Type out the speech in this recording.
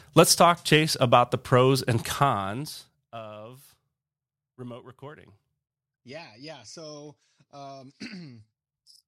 Let's talk, Chase, about the pros and cons of remote recording. Yeah, yeah. So um,